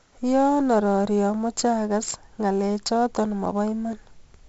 Yaayan arori amache agaas ngalechata mabo Iman